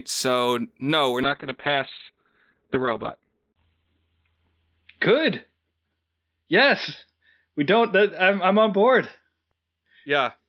So no, we're not going to pass the robot. Good. Yes. We don't. That, I'm, I'm on board. Yeah,